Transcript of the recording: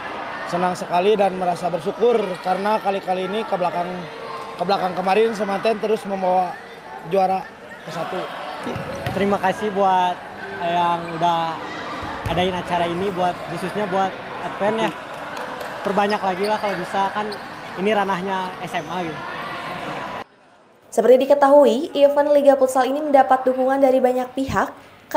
senang sekali dan merasa bersyukur karena kali-kali ini ke belakang ke belakang kemarin Sematen terus membawa juara ke satu. Terima kasih buat yang udah adain acara ini buat khususnya buat Advent ya. Perbanyak lagi lah kalau bisa kan ini ranahnya SMA gitu. Seperti diketahui, event Liga Futsal ini mendapat dukungan dari banyak pihak,